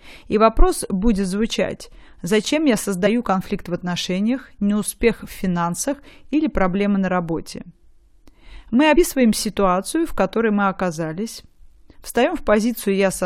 И вопрос будет звучать «Зачем я создаю конфликт в отношениях, неуспех в финансах или проблемы на работе?» Мы описываем ситуацию, в которой мы оказались, встаем в позицию «я